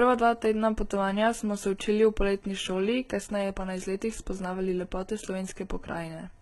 Prva dva tedna potovanja smo se učili v poletni šoli, kasneje pa na izletih spoznavali lepote slovenske pokrajine.